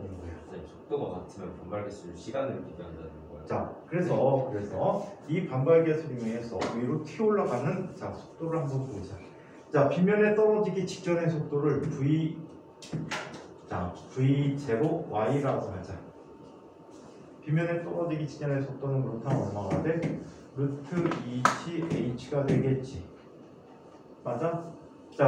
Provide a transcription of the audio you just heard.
거야. 선 네, 속도가 같으면 반발 개수를 시간을기 비교한다는 거예요. 자, 그래서 그래서 이 반발 개수를 이용해서 위로 튀어 올라가는 자 속도를 한번 보자. 자, 비면에 떨어지기 직전의 속도를 v 자 v 제로 y라고 하자. 비면에 떨어지기 직전의 속도는 그렇다면 얼마가 돼? 루트 2치 h가 되겠지. 맞아? 자